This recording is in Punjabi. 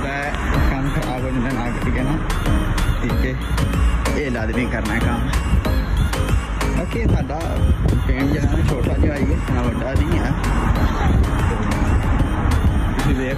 ਪਤਾ ਹੈ ਕੰਮ ਖਰਾਬ ਹੋ ਜਾਂਦਾ ਨਾ ਠੀਕ ਹੈ ਨਾ ਠੀਕ ਹੈ ਇਹ ਲਾਜ਼ਮੀ ਕਰਨਾ ਕੰਮ ਓਕੇ ਸਾਡਾ ਪਿੰਡ ਜਿਹੜਾ ਨਾ ਛੋਟਾ ਜਿਹਾ ਹੀ ਹੈ ਨਾ ਵੱਡਾ ਨਹੀਂ ਹੈ ਤੁਸੀਂ ਦੇਖ